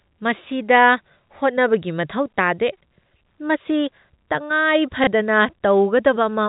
? ꯃꯁꯤꯗ ꯍꯣꯠꯅꯕꯒꯤ ꯃꯊꯧ ꯇꯥꯗꯦ, ꯃꯁꯤ ꯇꯉꯥꯏꯐꯗꯅ ꯇꯧꯒꯗꯕ ꯑꯃ